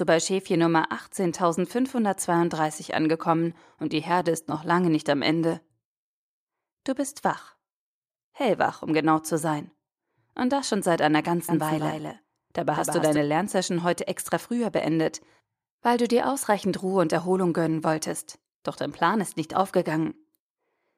du bei Schäfchen Nummer 18.532 angekommen und die Herde ist noch lange nicht am Ende. Du bist wach. Hellwach, um genau zu sein. Und das schon seit einer ganzen Weile. Dabei hast du deine Lernsession heute extra früher beendet, weil du dir ausreichend Ruhe und Erholung gönnen wolltest. Doch dein Plan ist nicht aufgegangen.